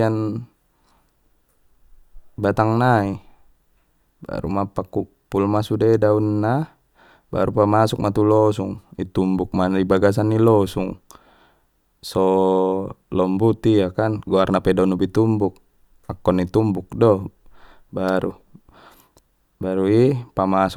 sian, batang nai baru ma pakkupul ma sude daun na baru pamasuk ma tu losung i tumbuk ma na ibagasan ni losung so lombut ia kan goarna pe daun ubi tumbuk akkon na i tumbuk do baru baru i pamasuk